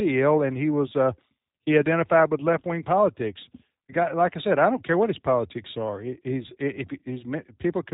ill and he was uh, he identified with left wing politics. Guy, like I said, I don't care what his politics are. He's if he's people can